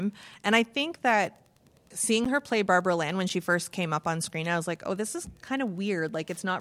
And I think that seeing her play Barbara Land when she first came up on screen, I was like, oh, this is kind of weird. Like, it's not